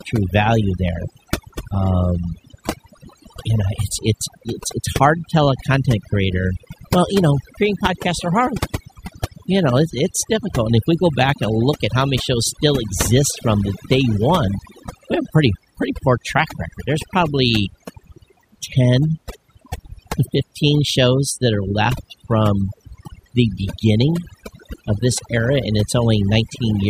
true value there? Um, you know, it's it's it's it's hard to tell a content creator. Well, you know, creating podcasts are hard. You know, it's it's difficult. And if we go back and look at how many shows still exist from the day one, we have a pretty pretty poor track record. There's probably ten to 15 shows that are left from the beginning of this era, and it's only 19